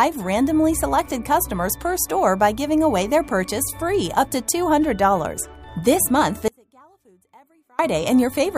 randomly selected customers per store by giving away their purchase free up to $200. This month, Friday and your favorite